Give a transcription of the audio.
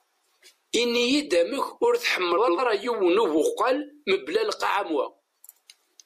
Ini-yi-d amek ur tḥemleḍ ara yiwen ubuqal mebla lqaɛ am wa.